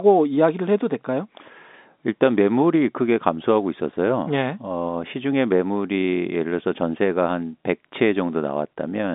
이야기를 해도 될까요? 일단 매물이 크게 감소하고 있어서요. 예. 어, 시중에 매물이 예를 들어서 전세가 한 100채 정도 나왔다면